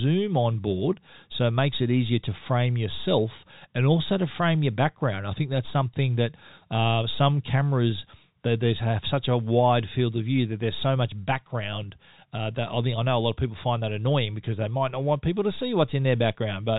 zoom on board. So it makes it easier to frame yourself and also to frame your background. I think that's something that uh, some cameras they, they have such a wide field of view that there's so much background uh, that I think I know a lot of people find that annoying because they might not want people to see what's in their background.